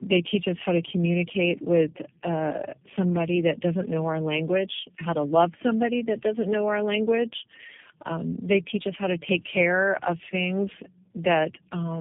they teach us how to communicate with uh, somebody that doesn't know our language, how to love somebody that doesn't know our language. Um, they teach us how to take care of things that um,